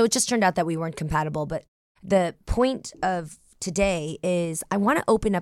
it just turned out that we weren't compatible but the point of today is I want to open up